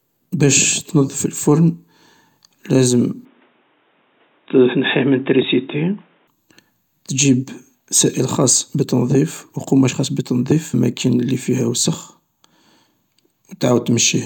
باش تنظف الفرن لازم تنحيه من التريسيتي، تجيب سائل خاصةبالتنظيف، و قماش خاص بالتنظيف الأماكن اللي فيها وسخ وتعاود تمشيه.